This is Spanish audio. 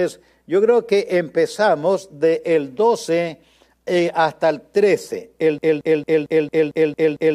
yo creo que empezamos del el 12 eh, hasta el 13. El